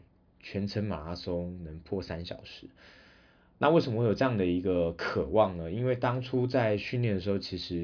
全程马拉松能破三小时。那为什么会有这样的一个渴望呢？因为当初在训练的时候，其实